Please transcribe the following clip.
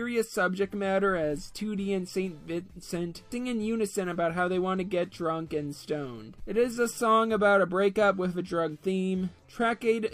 serious subject matter as 2D and St. Vincent sing in unison about how they want to get drunk and stoned. It is a song about a breakup with a drug theme. Track 8